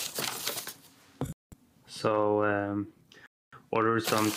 So um, ordered some